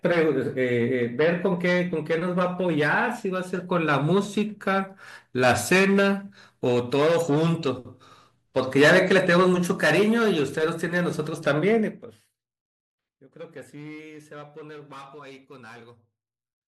pre- eh, eh, ver con qué, con qué nos va a apoyar, si va a ser con la música, la cena o todo junto. Porque ya ve que le tenemos mucho cariño y usted los tiene a nosotros también, y pues yo creo que así se va a poner guapo ahí con algo.